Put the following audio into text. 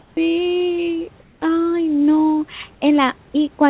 Sí. Ay, no. En la, y